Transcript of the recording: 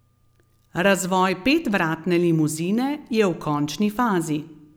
Razvoj petvratne limuzine je v končni fazi.